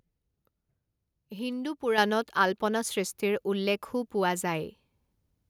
হিন্দু পুৰাণত আল্পনা সৃষ্টিৰ উল্লেখও পোৱা যায়।